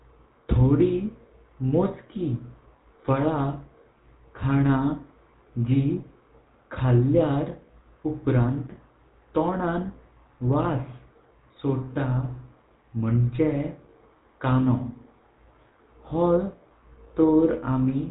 थोडी मोजकी फळा खाना जी खायलां उपरांत तोंना वास सोडता मोनचें कानो हो तोर आमी